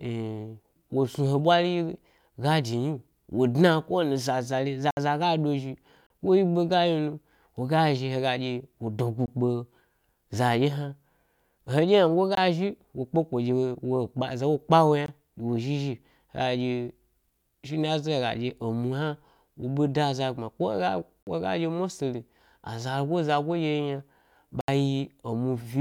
ɗye-ee-wo snu he ɓwari-gadi nyi, wo dna, ko wani sasale, zaza ga ɗozhi-ko nyigbe gayi nu, woga zhi hega ɗye wo dogu kpe za ɗye hna. He ɗye ynango ga zhi, wo kpeko ɗye wok pa, zawo kpa wo yna, wo zhi zhi aɗye-shine yasa emu hna, wo ɓe da aza gbma ko hega, ko hega ɗye mostly azalugoi zago eɗye yi yna ɓayi emu fi